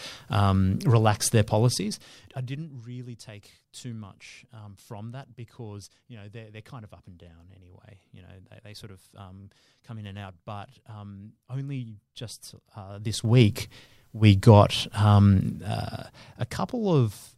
um, relax their policies. I didn't really take too much um, from that because you know they're, they're kind of up and down anyway. You know they, they sort of um, come in and out, but um, only just uh, this week we got um, uh, a couple of